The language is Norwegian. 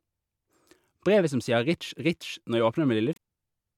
Brevet som sier ritsj, ritsj når jeg åpner det med lillefingeren?